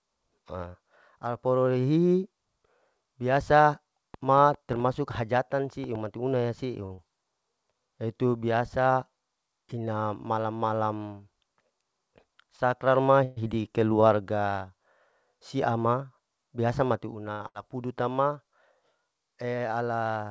ee ala poro leihi biasa ma termasuk hajatan siu matiuna ya siu, yaitu biasa ina malam-malam sakral ma hidi keluarga sia ma biasa matiuna ala pudu tama ala